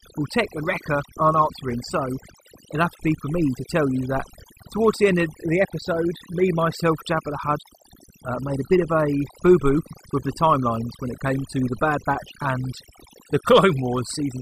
well, Tech and Wrecker aren't answering, so it'll have to be for me to tell you that towards the end of the episode, me, myself, Jabba the Hutt, uh, made a bit of a boo boo with the timelines when it came to The Bad Batch and The Clone Wars Season